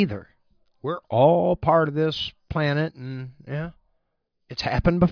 either. We're all part of this planet, and yeah, it's happened